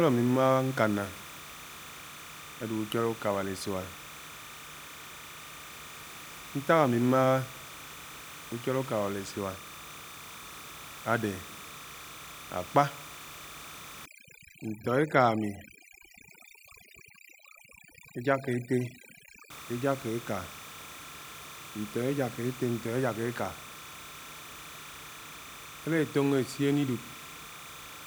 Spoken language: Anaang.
ami m̃m̃áa ñkána adé ùchọlọ ùkàbáli-isuá ñták ami mmàhá ùchọlọ ùkábáli-isuá adé: àkpá ñtọéká ami, èjáká etté, ajàká eká, ntọ èjáká etté, ñtó èjáká eká elá ètóngò éssíèn ídùd